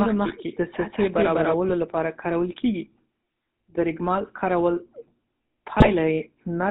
مخکې د سطحې برابرولو لپاره کارول کېږي. د رېګمال کارول پایله